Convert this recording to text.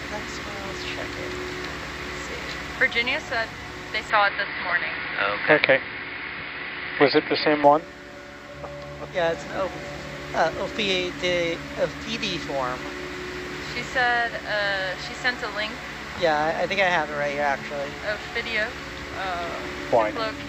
Let's, check it. See. Virginia said they saw it this morning. Okay. okay. Was it the same one? Yeah, it's an uh, Ophidiiform. She said uh, she sent a link yeah, I think I have it right here, actually. Ophidia. Uh, Fine.